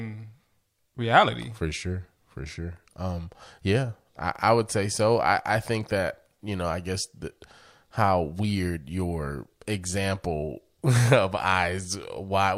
in reality. For sure. For sure. Um, yeah, I, I would say so. I, I think that, you know, I guess that how weird your example of eyes wide,